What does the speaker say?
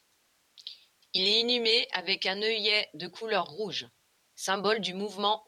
Il est inhumé avec un œillet de couleur rouge, symbole du mouvement